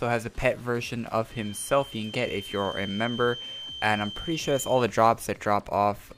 has a pet version of himself you can get if you're a member. And I'm pretty sure that's all the drops that drop off